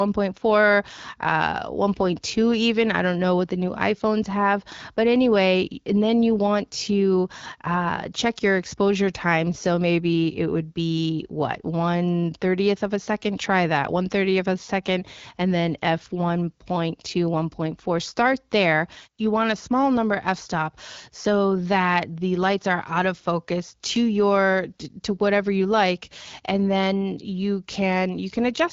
1.4, uh, 1.2 even, I don't know what the new iPhones have, but anyway, and then you want to uh, check your exposure time. So maybe it would be what, 1 30th of a second? Try that, 1 30th of a second, and then f 1.2, 1.4 start there. You want a small number f-stop so that the lights are out of focus to your to whatever you like and then you can you can adjust